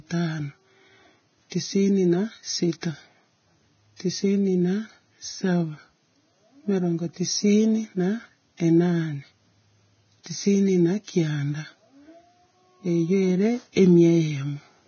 etano, tisini na sita, tisini na saba, emerongo tisini na enane, tisini na kianda eyio ere emia eyemo,